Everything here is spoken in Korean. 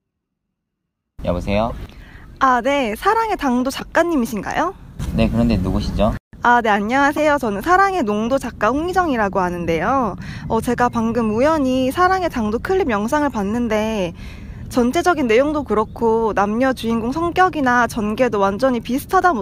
여보세요? 아, 네. 사랑의 당도 작가님이신가요? 네, 그런데 누구시죠? 아, 네, 안녕하세요. 저는 사랑의 농도 작가 홍희정이라고 하는데요. 어, 제가 방금 우연히 사랑의 당도 클립 영상을 봤는데 전체적인 내용도 그렇고 남녀 주인공 성격이나 전개도 완전히 비슷하다